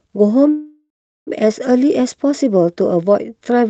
go home as early as possible to avoid travel